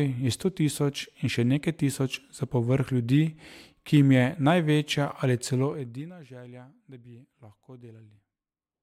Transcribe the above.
je sto tisoč in še nekaj tisoč za povrh ljudi, ki jim je največja ali celo edina želja, da bi lahko delali.